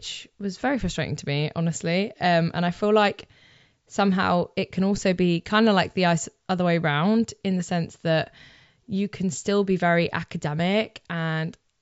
which was very frustrating to me, honestly. Um, and I feel like somehow it can also be kind of like the other way around in the sense that you can still be very academic and